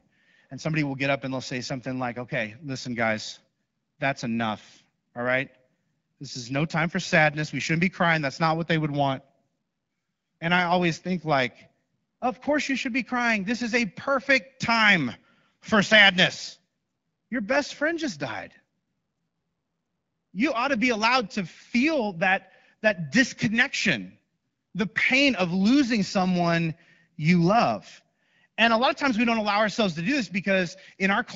and somebody will get up and they'll say something like, okay, listen, guys, that's enough. All right. This is no time for sadness. We shouldn't be crying. That's not what they would want. And I always think like, of course you should be crying. This is a perfect time for sadness. Your best friend just died. You ought to be allowed to feel that, that disconnection, the pain of losing someone you love. And a lot of times we don't allow ourselves to do this because in our